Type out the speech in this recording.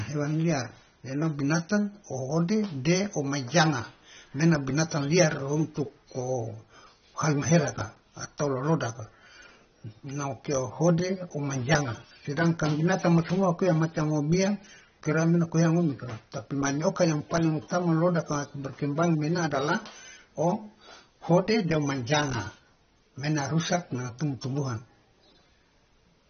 hewan liar ena o binatang o hode de o manjanga mena o binatang liar o untuk halmaheraka atau lolodaka mana okia hode eko manjanga sedangkan binatang ma somoa ko macam o mia kera mena ko ya ngomika tapi mane oka yang paling utama loloda ka berkembang mena adalah o hode de o manjanga mena irusak nanga tumbu tumbuhan.